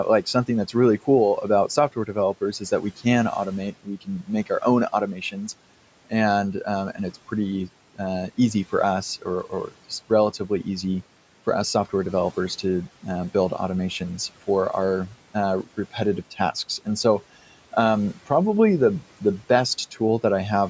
Like something that's really cool about software developers is that we can automate, we can make our own automations, and um, and it's pretty uh, easy for us, or or just relatively easy for us software developers to uh, build automations for our uh, repetitive tasks. And so, um, probably the the best tool that I have